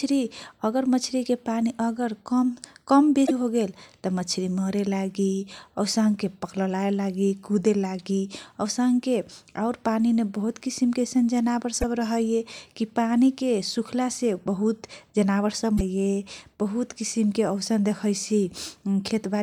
अगर मछरी के पनि कम बेसी होगेल तह मछरी मरे लागी औसँके पछरी पकलोलाए लागि कुदे लागि औसंके और पानिने बहुत किसिमके जनावर रहैये । कि पानिके सुखलासे बहुत जनावर सब मरजैये । बहुत किसिमके औसन देखैसी खेतबारी